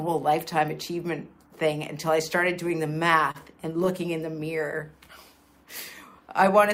whole lifetime achievement thing until I started doing the math and looking in the mirror. I want